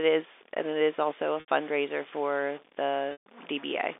is and it is also a fundraiser for the DBA.